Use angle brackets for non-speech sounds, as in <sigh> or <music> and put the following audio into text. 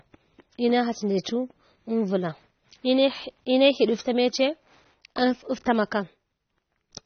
ina hack ndechwo anvla inech ine hiɗizta meche anf aftamaka <noise>